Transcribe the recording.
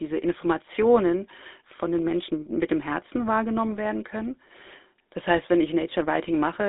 diese Informationen von den Menschen mit dem Herzen wahrgenommen werden können. Das heißt, wenn ich Nature Writing mache,